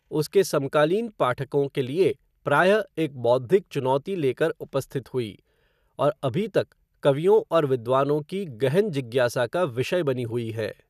उसके समकालीन पाठकों के लिए, प्रायः, एक बौद्धिक चुनौती लेकर उपस्थित हुई, और अभी तक, कवियों और विद्वानों की गहन जिज्ञासा का, विषय बनी हुई है